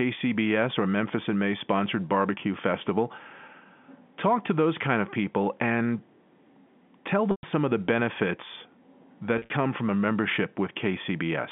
KCBS or Memphis in May sponsored barbecue festival. Talk to those kind of people and tell them some of the benefits that come from a membership with KCBS.